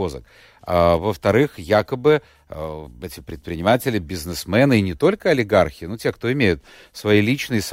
А, во-вторых, якобы э, эти предприниматели, бизнесмены и не только олигархи, но ну, те, кто имеют свои личные